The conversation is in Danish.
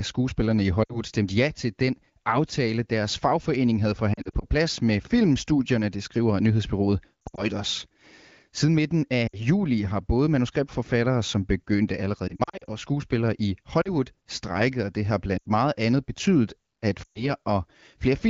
skuespillerne i Hollywood stemte ja til den aftale, deres fagforening havde forhandlet på plads med filmstudierne, det skriver nyhedsbyrået Reuters. Siden midten af juli har både manuskriptforfattere, som begyndte allerede i maj, og skuespillere i Hollywood strejket, og det har blandt meget andet betydet, at og flere film